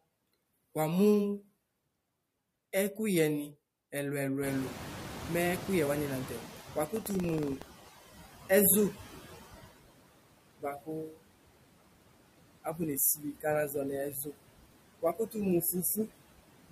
wamo ɛkʋyɛnɩ ɛlʋ ɛlʋ ɛlʋ mɛ ɛkʋyɛ wanɩ lanʋ tɛɛ wakʋtɔ mɔ ɛzo bʋakʋ akonɛsɩlɩ kanazɔ nɔ azɔ wɩanʋ fofo